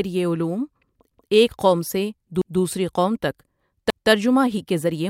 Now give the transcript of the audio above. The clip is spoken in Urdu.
یہ علوم ایک قوم سے دوسری قوم تک ترجمہ ہی کے ذریعہ